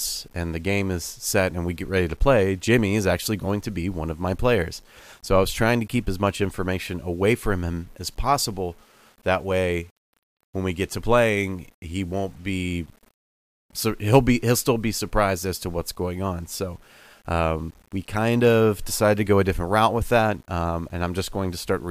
this and the game is set and we get ready to play, Jimmy is actually going to be one of my players. So I was trying to keep as much information away from him as possible. That way, when we get to playing, he won't be. So he'll be he'll still be surprised as to what's going on. So um, we kind of decided to go a different route with that, um, and I'm just going to start